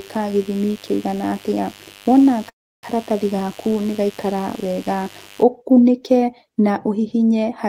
gwĩka gĩthimi kĩigana atĩa. Wona karatathi gaku nĩgaikara wega, ũkunĩke na ũhihinye